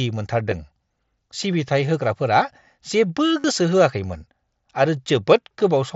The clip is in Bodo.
मोनथारदों! सिबिथाय होग्राफोरा जेबो गोसो होआखैमोन आरो जोबोद गोबाव